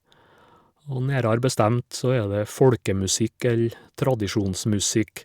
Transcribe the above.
Og nærere bestemt så er det folkemusikk eller tradisjonsmusikk.